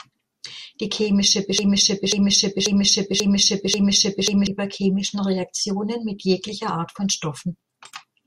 Die "Chemische gegenüber chemischen Reaktionen mit jeglicher Art von Stoffen.